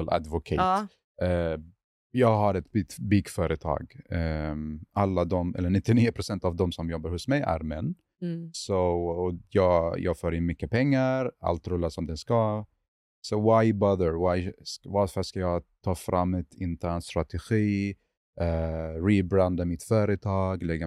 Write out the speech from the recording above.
advocate. Ah. Uh, jag har ett big, big företag. Um, alla de, eller 99 av de som jobbar hos mig är män. Mm. Så, och jag, jag för in mycket pengar, allt rullar som det ska. Så so why bother? Why, varför ska jag ta fram ett intern strategi, uh, rebranda mitt företag, lägga